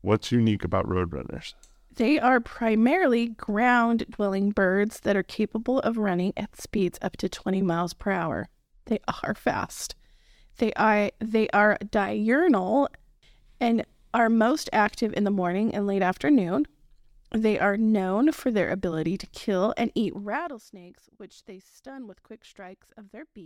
what's unique about roadrunners? They are primarily ground dwelling birds that are capable of running at speeds up to 20 miles per hour. They are fast. They are, they are diurnal and are most active in the morning and late afternoon, they are known for their ability to kill and eat rattlesnakes, which they stun with quick strikes of their